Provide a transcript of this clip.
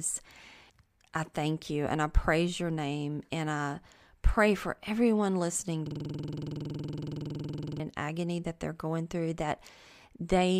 I thank you and I praise your name and I pray for everyone listening and agony that they're going through that they